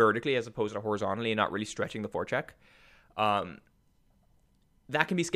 vertically as opposed to horizontally and not really stretching the forecheck, um, that can be